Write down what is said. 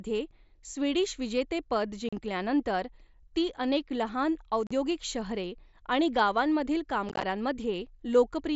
मध्ये स्वीडिश विजेतेपद जिंकल्यानंतर, ती अनेक लहान औद्योगिक शहरे आणि गावांमधील कामगारांमध्ये लोकप्रिय